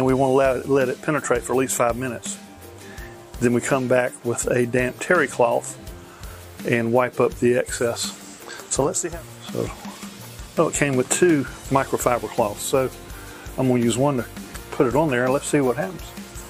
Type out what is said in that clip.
we want to let it, let it penetrate for at least five minutes. Then we come back with a damp terry cloth and wipe up the excess. So let's see how. So, oh, it came with two microfiber cloths. So I'm going to use one to put it on there and let's see what happens.